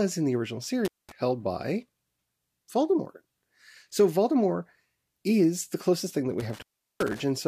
in the original series held by Voldemort. So, Voldemort is the closest thing that we And